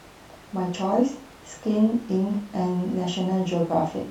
My Choice Skin Inc and National Geographic